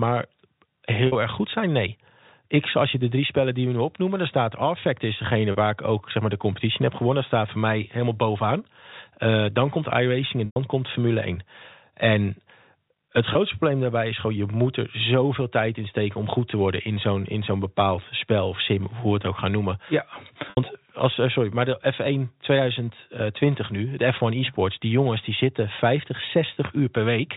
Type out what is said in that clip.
maar heel erg goed zijn nee. Ik, als je de drie spellen die we nu opnoemen, dan staat Arfact is degene waar ik ook zeg maar, de competitie heb gewonnen. Dat staat voor mij helemaal bovenaan. Eh, dan komt iRacing en dan komt Formule 1. En het grootste probleem daarbij is gewoon, je moet er zoveel tijd in steken om goed te worden in zo'n, in zo'n bepaald spel of sim, of hoe we het ook gaan noemen. Ja. Want als, eh, sorry, maar de F1 2020 nu, de F1 esports, die jongens die zitten 50, 60 uur per week